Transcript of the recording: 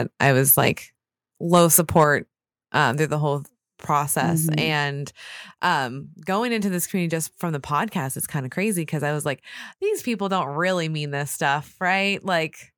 I was like low support um, through the whole process mm-hmm. and um, going into this community just from the podcast It's kind of crazy because i was like these people don't really mean this stuff right like